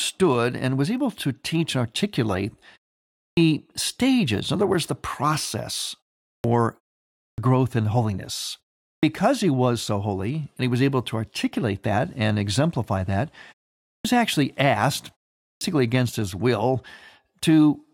understood and was able to teach and articulate the stages, in other words, the process for growth in holiness. because he was so holy and he was able to articulate that and exemplify that, he was actually asked, basically against his will, to